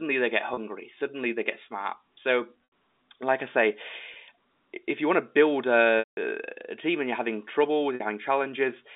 they get hungry. Suddenly they get smart. So, like I say, if you want to build a, a, team and you're having trouble, you're having challenges,